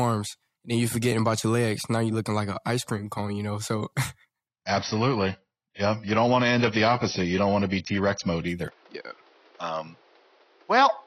arms, and then you forgetting about your legs. Now you're looking like an ice cream cone, you know? So, absolutely. Yeah. You don't want to end up the opposite. You don't want to be T Rex mode either. Yeah. Um, well,